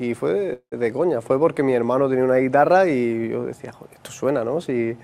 y fue de, coña, fue porque mi hermano tenía una guitarra y yo decía, joder, esto suena, ¿no?